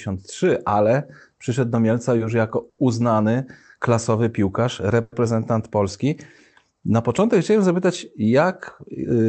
ale przyszedł do Mielca już jako uznany klasowy piłkarz, reprezentant Polski. Na początek chciałem zapytać, jak y,